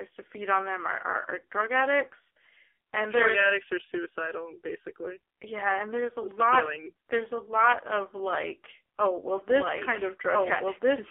to feed on them are, are, are drug addicts and drug addicts are suicidal basically yeah and there's a lot the there's a lot of like oh well this kind of drug addict is